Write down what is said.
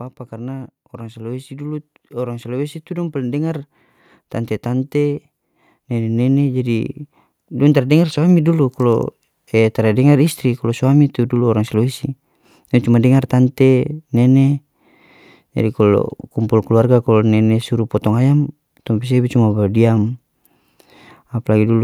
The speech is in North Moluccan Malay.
apa-apa karna orang sulawesi dulu orang sulawesi tu dong paling dengar tante-tante nene-nene jadi dong tara dengar suami dulu kalo kaya tara dengar istri kalu suami tu dulu orang sulawesi dong cuma dengar tante nene jadi kalu kumpul keluarga kalu nene suru potong ayam tong pe sebe cuma badiam apalagi dulu